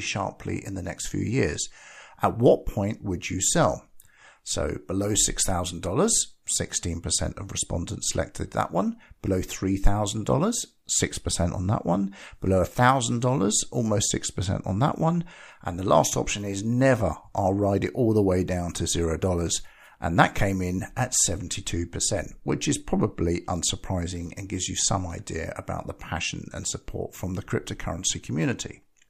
sharply in the next few years? At what point would you sell? So below $6,000, 16% of respondents selected that one. Below $3,000, 6% on that one. Below $1,000, almost 6% on that one. And the last option is never. I'll ride it all the way down to $0. And that came in at 72%, which is probably unsurprising and gives you some idea about the passion and support from the cryptocurrency community.